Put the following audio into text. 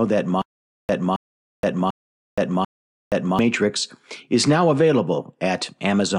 that my Matrix, is now available at